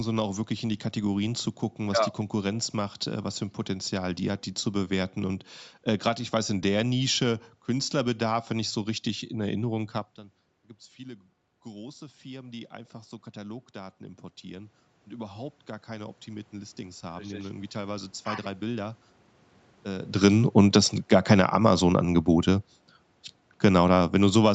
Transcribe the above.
sondern auch wirklich in die Kategorien zu gucken, was ja. die Konkurrenz macht, äh, was für ein Potenzial die hat, die zu bewerten. Und äh, gerade, ich weiß, in der Nische Künstlerbedarf, wenn ich so richtig in Erinnerung habe, dann da gibt es viele große Firmen, die einfach so Katalogdaten importieren und überhaupt gar keine optimierten Listings haben. Die haben irgendwie teilweise zwei, drei Bilder äh, drin und das sind gar keine Amazon-Angebote. Genau, da, wenn du sowas als